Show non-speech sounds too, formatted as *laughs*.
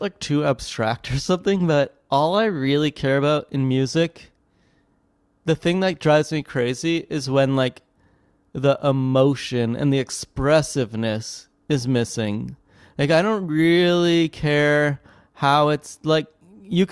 like too abstract *laughs* or something, but all I really care about in music, the thing that drives me crazy is when like the emotion and the expressiveness is missing. Like I don't really care how it's like you